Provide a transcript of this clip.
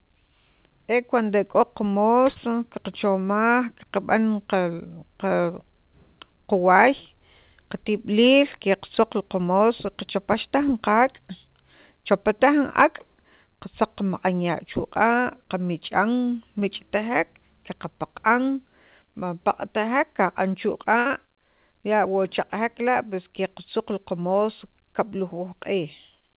e cuando e k'o qa moso qaqchomaj qaqab'an qa qa qawaay qatib'iliil qeqtzuq li qa moso qachapaxtaj jun qaak' chaptaj jun ak' qatzaq qamaq'anya' chu' q'a' qanich'an mich'tajek qapaq'an va paq'atajek qaq'an chu' q'a' wo kichaq'ajek la' pues qatzuq li qa moso kablujuj q'iij